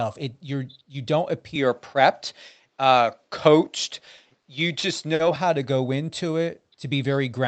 It you're you don't appear prepped, uh, coached. You just know how to go into it to be very